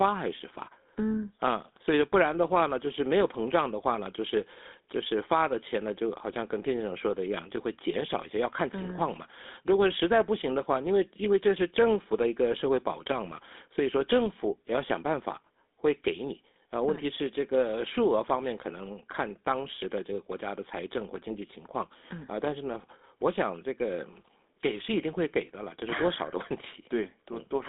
发还是发。嗯啊，所以说不然的话呢，就是没有膨胀的话呢，就是就是发的钱呢，就好像跟片先生说的一样，就会减少一些，要看情况嘛。如果是实在不行的话，因为因为这是政府的一个社会保障嘛，所以说政府也要想办法会给你。啊，问题是这个数额方面可能看当时的这个国家的财政或经济情况啊，但是呢，我想这个。给是一定会给的了，就是多少的问题。对，多多少